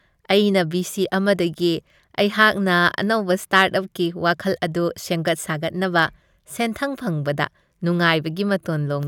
ꯑꯩꯅ V C ꯑꯃꯗꯒꯤ ꯑꯩꯍꯥꯛꯅ ꯑꯅꯧꯕ ꯁ꯭ꯇꯥꯔꯠꯑꯞꯀꯤ ꯋꯥꯈꯜ ꯑꯗꯨ ꯁꯦꯝꯒꯠ ꯁꯥꯒꯠꯅꯕ ꯁꯦꯟꯊꯪ ꯐꯪꯕꯗ ꯅꯨꯡꯉꯥꯢꯕꯒꯤ ꯃꯇꯣꯟ